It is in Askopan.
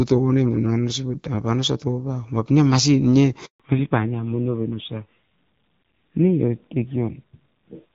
tuto unem e nuan usibut apanoso toupa ot'ne masip ni e, masi pa niamu nioven osa ni oit kekion,